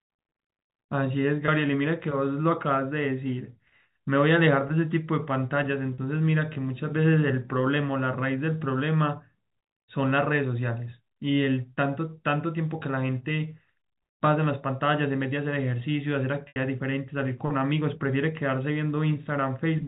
Así es, Gabriel, y mira que vos lo acabas de decir. Me voy a alejar de ese tipo de pantallas. Entonces, mira que muchas veces el problema, o la raíz del problema, son las redes sociales. Y el tanto, tanto tiempo que la gente pasa en las pantallas, en vez de hacer ejercicio, hacer actividades diferentes, salir con amigos, prefiere quedarse viendo Instagram, Facebook,